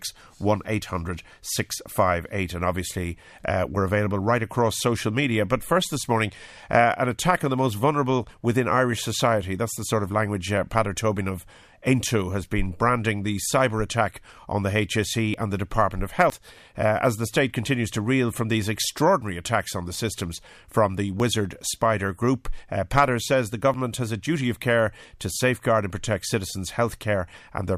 1800 658. And obviously, uh, we're available right across social media. But first this morning, uh, an attack on the most vulnerable within Irish society. That's the sort of language uh, Peadar Tóibín of into has been branding the cyber attack on the HSE and the Department of Health uh, as the state continues to reel from these extraordinary attacks on the systems from the Wizard Spider Group. Uh, Peadar says the government has a duty of care to safeguard and protect citizens' health care and their